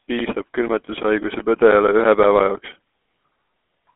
piisab külmetushaiguse põdejale ühe päeva jaoks.